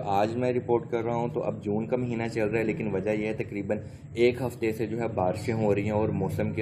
आज मैं रिपोर्ट कर रहा हूँ तो अब जून का महीना चल रहा है लेकिन वजह यह है तकरीबन एक हफ्ते से जो है बारिशें हो रही हैं और मौसम के